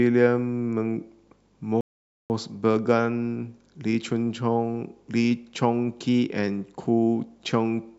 William Mosbergen Lee Choon Lee Choon Kee and Khoo Cheng